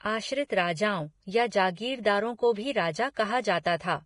आश्रित राजाओं या जागीरदारों को भी राजा कहा जाता था।